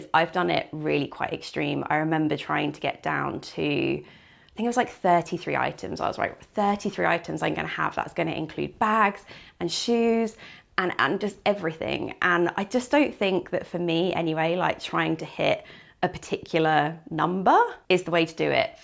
I've done it really quite extreme. I remember trying to get down to I think it was like 33 items. I was like, 33 items I'm gonna have. That's gonna include bags and shoes and, and just everything. And I just don't think that for me anyway, like trying to hit a particular number is the way to do it